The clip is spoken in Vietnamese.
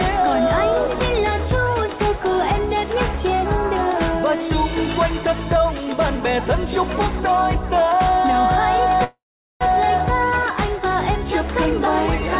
còn anh chỉ là chú sao cô em đẹp nhất trên đời và xung quanh thật đông bạn bè thân chúc phúc đôi ta nào hãy cất lời ta anh và em chụp cánh bay xa